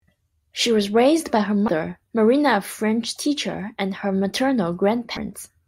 She was raised by her mother, Marina-a French teacher-and her maternal grandparents.